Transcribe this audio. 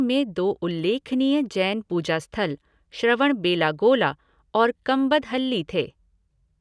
में दो उल्लेखनीय जैन पूजास्थल, श्रवणबेलागोला और कंबदहल्ली थे।